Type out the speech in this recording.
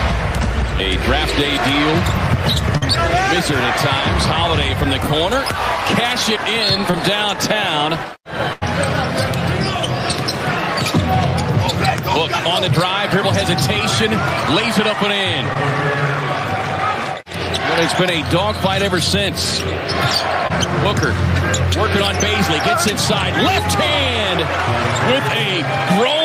Draft day deal. Wizard at times. Holiday from the corner. Cash it in from downtown. Book on the drive, dribble hesitation, lays it up and in. But it's been a dogfight ever since. Booker working on Bazley, gets inside, left hand with a grown